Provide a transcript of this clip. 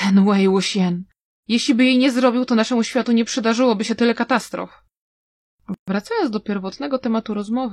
ten Wei Wuxian jeśli by jej nie zrobił, to naszemu światu nie przydarzyłoby się tyle katastrof. Wracając do pierwotnego tematu rozmowy,